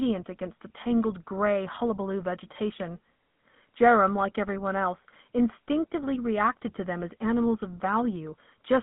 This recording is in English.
against the tangled gray hullabaloo vegetation. Jerram, like everyone else, instinctively reacted to them as animals of value just